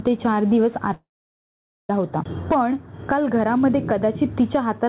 ते चार दिवस आराम होता पण काल घरामध्ये कदाचित तिच्या हाताला